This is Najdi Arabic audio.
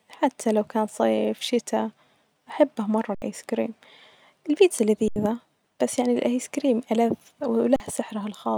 حتى لو كان صيف شتا أحبه مرة الأيس كريم .البيتزا لذيذة بس يعني الأيس كريم ألذ، وله سحره الخاص